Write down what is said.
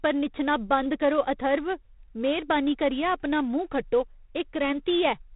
पर निच्छना बंद करो, अथर्व। मेह्रबानी करियै अपना मूंह् खट्टो। एह् करैंह्ती ऐ।